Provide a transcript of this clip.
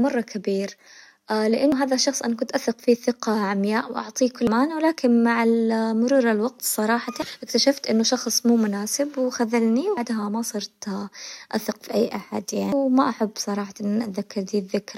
مرة كبير لأنه هذا الشخص كنت أثق فيه ثقة عمياء وأعطيه كل الأمان، ولكن مع ال- مرور الوقت صراحةً اكتشفت إنه شخص مو مناسب وخذلني، وبعدها ما صرت أثق في أي أحد يعني، وما أحب صراحةً أتذكر ذي الذكرى